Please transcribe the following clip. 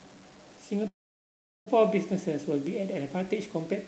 Singapore businesses will be at an advantage compared